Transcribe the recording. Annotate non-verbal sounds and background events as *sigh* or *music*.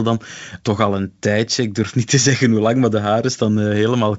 dan, toch al een tijdje. Ik durf niet te *laughs* zeggen hoe lang, maar de haar is dan eh, helemaal